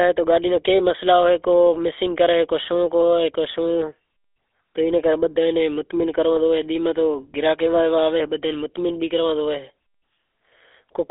زائیں تو گاڈی نا کے مسئلہ ہوئیں کریں کو شوں ہوئے کو شوں ہوئے تو بدہاں نیں مطعمن کرنوو پڑے گراہک ایوا ایوا آویں کہ بدہاں نوں مطعمن کرننوو پڑے کو